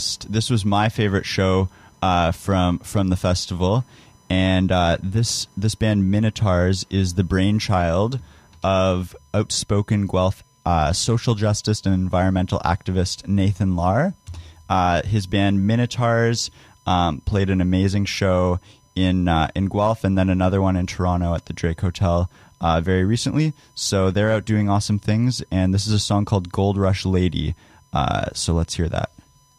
this was my favorite show uh, from from the festival, and uh, this this band Minotaurs is the brainchild of outspoken Guelph uh, social justice and environmental activist Nathan Lawr. Uh, his band Minotaurs um, played an amazing show in uh, in Guelph, and then another one in Toronto at the Drake Hotel uh, very recently. So they're out doing awesome things, and this is a song called Gold Rush Lady. so let's hear that.